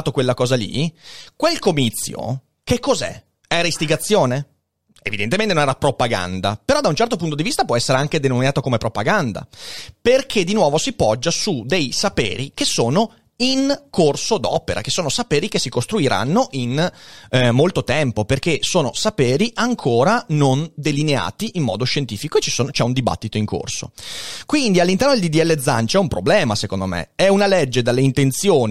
quella cosa lì, quel comizio, che cos'è? Era istigazione? Evidentemente non era propaganda, però da un certo punto di vista può essere anche denominato come propaganda, perché di nuovo si poggia su dei saperi che sono in corso d'opera, che sono saperi che si costruiranno in eh, molto tempo, perché sono saperi ancora non delineati in modo scientifico e sono, c'è un dibattito in corso. Quindi all'interno del DDL Zan c'è un problema, secondo me. È una legge dalle intenzioni